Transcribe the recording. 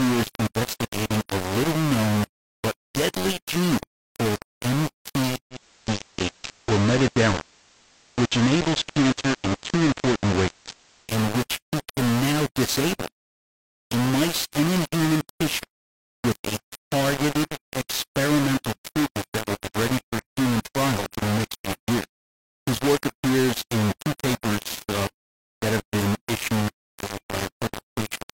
years investigating a little known but deadly gene called MTDH, or metadherin which enables cancer in two important ways, and which he can now disable in mice and in human tissue with a targeted experimental treatment that will be ready for human trials in the next few years. His work appears in two papers uh, that have been issued uh, by a publication